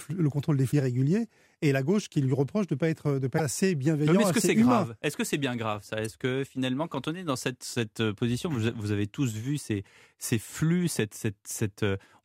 le, contrôle des irréguliers, et la gauche qui lui reproche de ne pas, être, de pas assez bienveillant. est-ce que c'est grave Est-ce que c'est bien grave ça Est-ce que finalement, quand on est dans cette, cette euh, position, vous, avez tous vu ces, ces flux, cette, cette, euh,